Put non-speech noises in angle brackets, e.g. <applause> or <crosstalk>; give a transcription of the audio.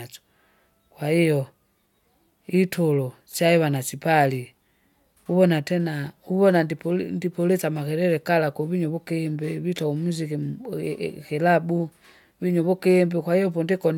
naso. Kwahiyo, itulo syaivana sipali <noise> uvona tena uvona ndipili- ndipilisa amakele kala kuvinyu uvukimbi vito umuziki mu- ui- i- ikilabu, winywe uvukimbi kwahiyo ponindikona